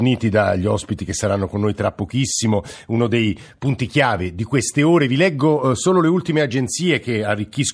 forniti dagli ospiti che saranno con noi tra pochissimo, uno dei punti chiave di queste ore. Vi leggo eh, solo le ultime agenzie che arricchiscono